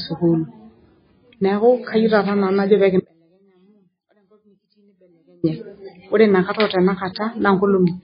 sukuul, neeku kayieu taata nanu najo peekibelekenya ore inakata o tenakata naa ng'olong'i